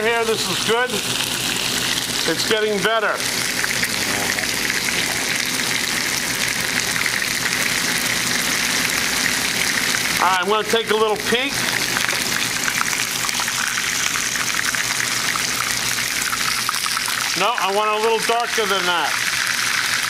here. This is good. It's getting better. I'm going to take a little peek. No, I want a little darker than that.